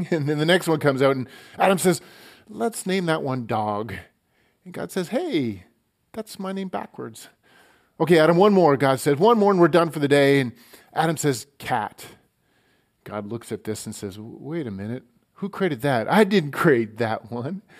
And then the next one comes out, and Adam says, let's name that one dog. And God says, Hey, that's my name backwards. Okay, Adam, one more, God said. One more, and we're done for the day. And Adam says, Cat. God looks at this and says, Wait a minute. Who created that? I didn't create that one.